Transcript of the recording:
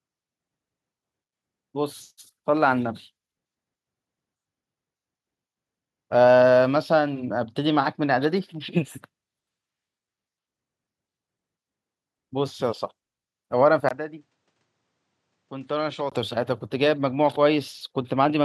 بص صلي على النبي آه مثلا ابتدي معاك من اعدادي بص يا صاحبي اولا في اعدادي كنت انا شاطر ساعتها كنت جايب مجموع كويس كنت معدي